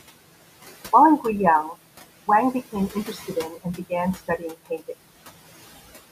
While in Guiyang, Wang became interested in and began studying painting.